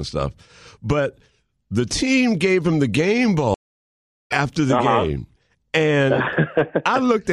stuff. But the team gave him the game ball after the uh-huh. game. And I looked